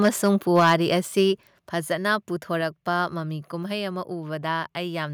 ꯑꯃꯁꯨꯡ ꯄꯨꯋꯥꯔꯤ ꯑꯁꯤ ꯐꯖꯅ ꯄꯨꯊꯣꯔꯛꯄ ꯃꯃꯤ ꯀꯨꯝꯍꯩ ꯑꯃ ꯎꯕꯗ ꯑꯩ ꯌꯥꯝꯅ